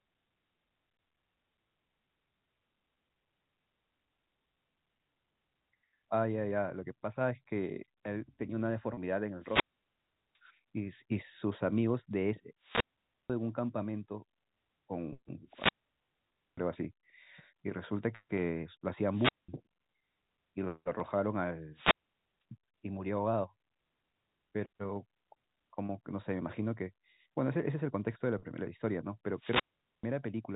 Ah, ya, ya. Lo que pasa es que él tenía una deformidad en el Y, s- y sus amigos de ese. en un campamento con, creo así. Y resulta que lo hacían y lo arrojaron al, y murió ahogado. Pero como, que, no sé, me imagino que, bueno, ese, ese es el contexto de la primera historia, ¿no? Pero película